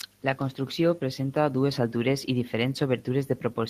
La construcció presenta dues altures i diferents obertures de proporció